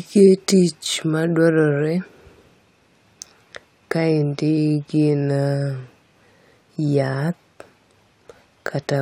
Gige tich maduarore kaendi gi yath, kata